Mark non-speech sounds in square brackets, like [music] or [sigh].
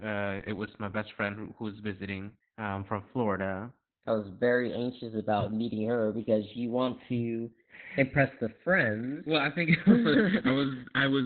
Uh, it was my best friend who, who was visiting um, from Florida, I was very anxious about meeting her because you want to impress the friends. Well, I think [laughs] also I was [laughs] I was